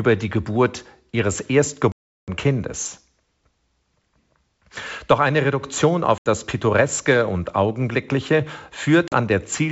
über die Geburt ihres erstgeborenen Kindes. Doch eine Reduktion auf das Pittoreske und Augenblickliche führt an der